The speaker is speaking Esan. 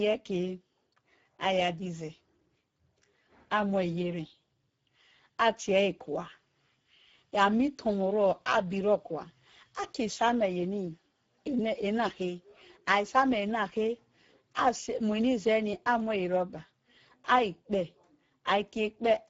Ayeki ayadique amue yeren ah tie e kua amiton nor ro abiro khua akie sameh yenia khe aghia sameh yena khe amue nizeni amue yi riber aghi kpe